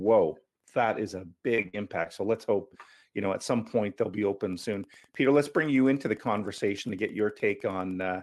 Whoa that is a big impact. So let's hope, you know, at some point they'll be open soon. Peter, let's bring you into the conversation to get your take on uh,